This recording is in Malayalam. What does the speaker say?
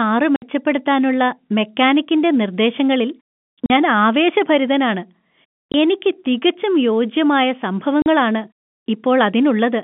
കാറു മെച്ചപ്പെടുത്താനുള്ള മെക്കാനിക്കിന്‍റെ നിർദ്ദേശങ്ങളിൽ ഞാൻ ആവേശഭരിതനാണ്. എനിക്ക് തികച്ചും യോജ്യമായ സംഭവങ്ങള്‍ ആണ് ഇപ്പോൾ അതിന് ഉള്ളത്.